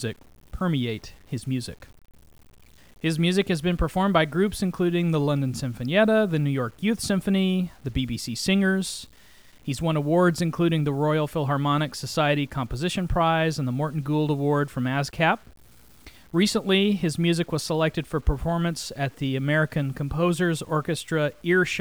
permeate his music. His music has been performed by groups including the London Sinfonietta, the New York Youth Symphony, the BBC Singers. He's won awards including the Royal Philharmonic Society Composition Prize and the Morton Gould Award from ASCAP. Recently, his music was selected for performance at the American Composers Orchestra Earshot